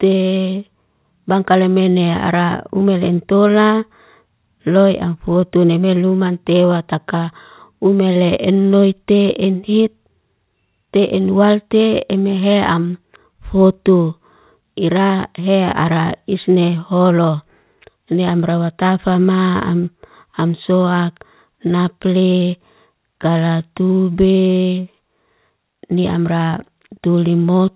bangkala mene ara ume lentola, loy amfoto neme luman tewataka umele en noite en hit, te en wal te emehe am fotu. Ira hy ara isne holo. Ne amra watafama am sowak naple kalatube, ni amra